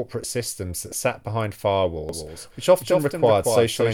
corporate systems that sat behind firewalls, which often required social